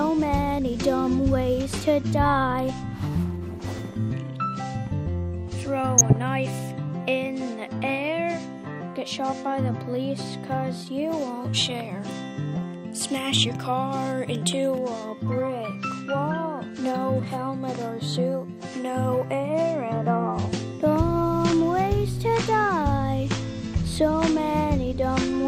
many dumb ways to die. get shot by the police cause you won't share. Smash your car into a brick wall. No helmet or suit, no air at all. Dumb ways to die. So many dumb